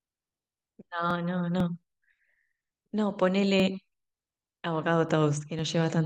No, no, no. No, ponele abogado toast, que no lleva tanta